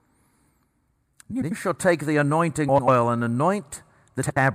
then you shall take the anointing oil and anoint the